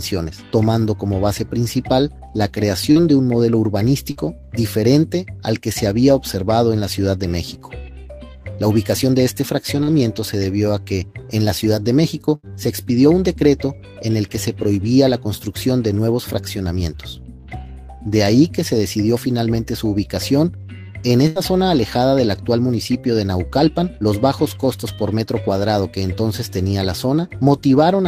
dimensiones, tomando como base principal la creación de un modelo urbanístico diferente al que se había observado en la Ciudad de México. La ubicación de este fraccionamiento se debió a que, en la Ciudad de México, se expidió un decreto en el que se prohibía la construcción de nuevos fraccionamientos. De ahí que se decidió finalmente su ubicación en esa zona alejada del actual municipio de Naucalpan, los bajos costos por metro cuadrado que entonces tenía la zona motivaron